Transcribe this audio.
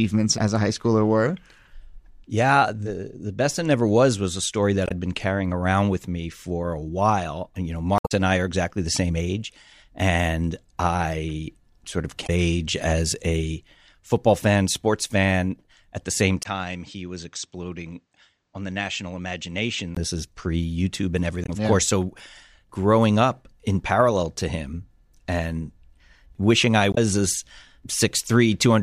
achievements as a high schooler were? Yeah, the the best it never was was a story that I'd been carrying around with me for a while. And you know, Marcus and I are exactly the same age, and I sort of age as a football fan, sports fan. At the same time, he was exploding on the national imagination. This is pre YouTube and everything, of yeah. course. So, growing up in parallel to him and wishing I was this 6'3",